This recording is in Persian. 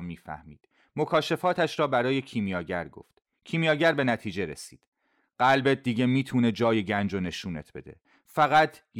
میفهمید. مکاشفاتش را برای کیمیاگر گفت. کیمیاگر به نتیجه رسید. قلبت دیگه میتونه جای گنج و نشونت بده. فقط